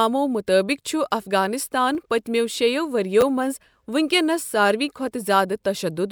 حکامَو مُطٲبِق چھُ افغانستان پٔتمٮ۪و شیٚیو ؤرٮ۪و منٛز وٕنکٮ۪نس ساروٕے کھۄتہٕ زِیٛادٕ تشدد